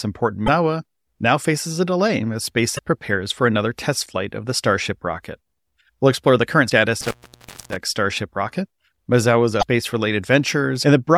important Maezawa now faces a delay as SpaceX prepares for another test flight of the Starship rocket. We'll explore the current status Starship rocket, Maezawa's other space related ventures, and the broader